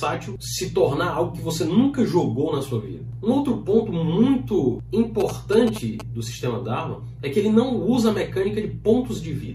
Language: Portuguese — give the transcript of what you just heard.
versátil, se tornar algo que você nunca jogou na sua vida. Um outro ponto muito importante do sistema Dharma é que ele não usa a mecânica de pontos de vida.